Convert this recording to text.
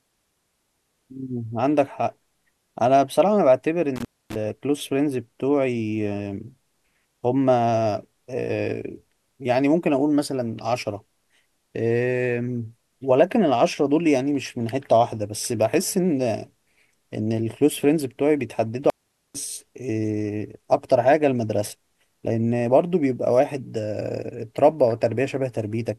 مم، عندك حق أنا بصراحة أنا بعتبر الكلوز فريندز بتوعي آه، هم آه، يعني ممكن أقول مثلا عشرة آم، ولكن العشرة دول يعني مش من حتة واحدة بس بحس إن ان الكلوز فريندز بتوعي بيتحددوا اساس إيه، اكتر حاجه المدرسه لان برضو بيبقى واحد آه، اتربى وتربيه شبه تربيتك